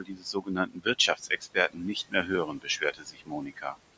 dieses sogenannten Wirtschaftsexperten nicht mehr hören, beschwerte sich Monika.